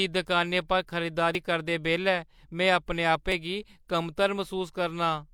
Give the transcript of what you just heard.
दकानै पर खरीदारी करदे बेल्लै में अपने आपै गी कमतर मसूस करनां।